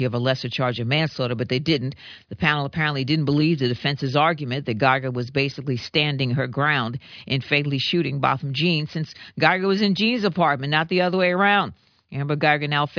of a lesser charge of manslaughter, but they didn't. The panel apparently didn't believe the defense's argument that Guyger was basically standing her ground in fatally shooting Botham Jean since Guyger was in Jean's apartment, not the other way around. Amber Guyger now